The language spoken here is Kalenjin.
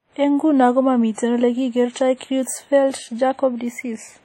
Eng' ng'uno ko mamiteen ole kikerto Creutzfeldt Jakob disease